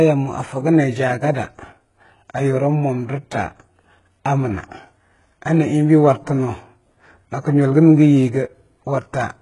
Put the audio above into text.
yamo afgnajagada shenwamo adawaga. A nyina eingbei wartnu naknyul gyige,